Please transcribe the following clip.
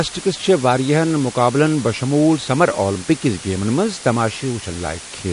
Gymnastics چھے٘ وارِیاہن مٗقابلن بشموٗل سمر آلمپِك گیمزن منز تماشہِ وٗچھٗن لایكھ كھیل۔